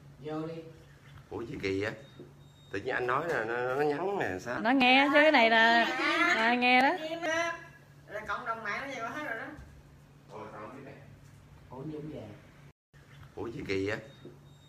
vô đi ủa gì kỳ á. tự nhiên anh nói là nó, nó nhắn nè sao nó nghe chứ cái này là, là nghe đó là cộng đồng mạng nó vào hết rồi đó ủa giống kỳ á.